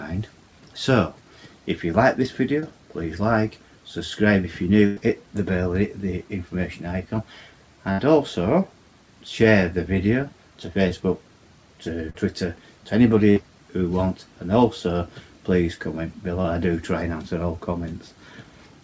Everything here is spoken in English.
mind. So, if you like this video, please like, subscribe if you're new, hit the bell, hit the information icon. And also, share the video to Facebook, to Twitter, to anybody who wants. And also, please comment below. I do try and answer all comments.